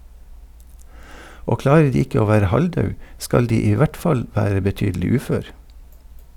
Og klarer de ikke å være halvdau, skal de i hvert fall være betydelig ufør.